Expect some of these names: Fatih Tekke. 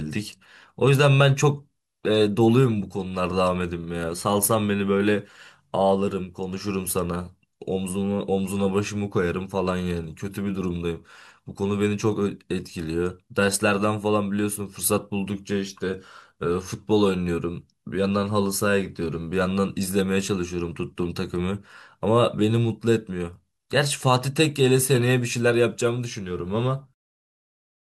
yenildik. O yüzden ben çok e, doluyum bu konularda Ahmet'im ya. Salsan beni böyle ağlarım, konuşurum sana. Omzuna, omzuna başımı koyarım falan yani. Kötü bir durumdayım. Bu konu beni çok ö- etkiliyor. Derslerden falan biliyorsun fırsat buldukça işte e, futbol oynuyorum. Bir yandan halı sahaya gidiyorum. Bir yandan izlemeye çalışıyorum tuttuğum takımı. Ama beni mutlu etmiyor. Gerçi Fatih Tekke ile seneye bir şeyler yapacağımı düşünüyorum ama yapacağımızı